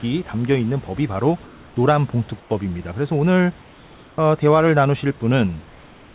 담겨 있는 법이 바로 노란봉투법입니다. 그래서 오늘, 어, 대화를 나누실 분은,